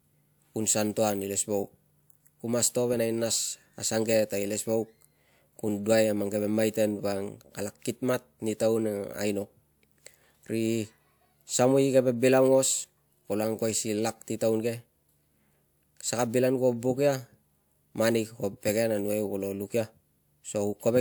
kun san to an ilesvauk. Ku mas to velai nas asange ta ilesvauk kun duai a mang keve maiten woiang kala kitmat ani taun ang aino. Ri samui i keve bil aungos kolo angkuai si lak ti taun ke, saka bil an kuo buk ia mani ko pege na numai kulo luk ia so ku kovek